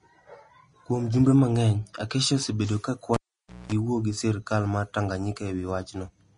Kuom jumbe mang'eny, Acacia osebedo ka kwayo giwuo gi sirkal mar Tanganyika e wi wachno.